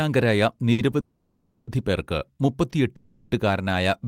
വികലാംഗരായ നിരവധി പേർക്ക്‌ മുപ്പത്തെട്ടുകാരനായ